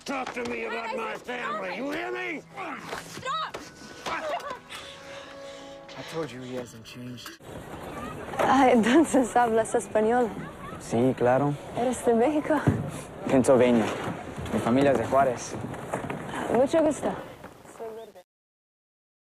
talk to me about my family. You hear me? Stop! I told you he hasn't changed. Ah, entonces hablas español. Sí, claro. ¿Eres de México? Pennsylvania. Mi familia es de Juárez. Mucho gusto. Soy Lourdes. Diego.